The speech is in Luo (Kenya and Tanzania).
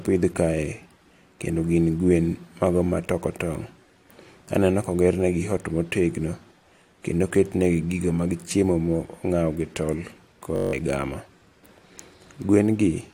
mopidh kae kendo gin gwen mago matoko tong'. Aneno ka oger ne gi ot motegno. Kendo oket ne gi gigo mag chiemo ma ong'aw gi tol koa e gama. Gwen gi